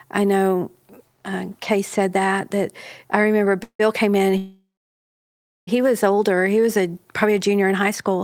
I know uh, Kay said that that I remember Bill came in. He was older. He was a probably a junior in high school,